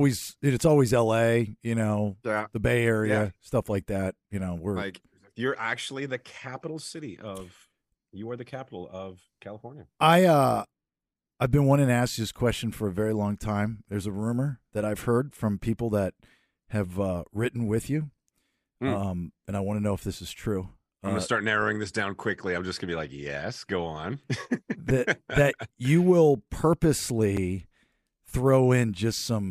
always it's always L.A. You know, yeah. the Bay Area, yeah. stuff like that. You know, we're like you're actually the capital city of you are the capital of California. I uh, I've been wanting to ask you this question for a very long time. There's a rumor that I've heard from people that have uh, written with you, mm. um, and I want to know if this is true. I'm gonna uh, start narrowing this down quickly. I'm just gonna be like, yes, go on. that that you will purposely throw in just some